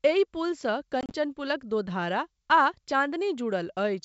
एहि पुलसँ कञ्चनपुलक दोधारा आ चाँदनी जुड़ल अछी।